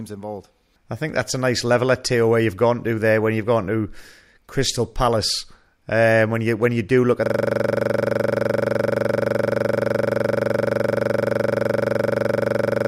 involved I think that's a nice level at tier where you've gone to there when you've gone to Crystal Palace um, when you when you do look at I